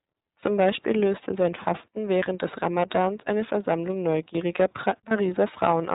Zum Beispiel löste sein Fasten während des Ramadans eine Versammlung neugieriger Pariser Frauen